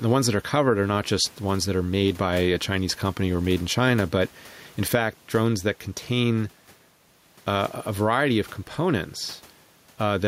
the ones that are covered are not just the ones that are made by a Chinese company or made in China, but in fact drones that contain uh, a variety of components uh, that